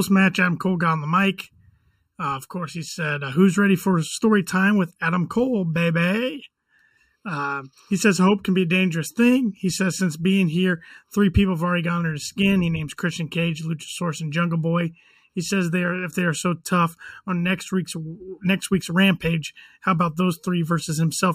match, Adam Cole got on the mic. Uh, of course, he said, uh, Who's ready for story time with Adam Cole, baby? Uh, he says, Hope can be a dangerous thing. He says, Since being here, three people have already gone under his skin. He names Christian Cage, Luchasaurus, and Jungle Boy. He says they are if they are so tough on next week's next week's rampage. How about those three versus himself